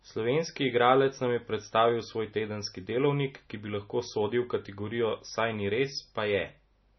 Slovenski igralec nam je predstavil svoj tedenski delovnik, ki bi lahko sodil v kategorijo saj ni res, pa je!